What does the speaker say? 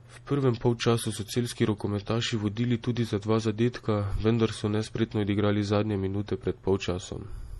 V prvem polčasu so celjski rokometaši vodili tudi za dva zadetka, vendar so nespretno odigrali zadnje minute pred polčasom.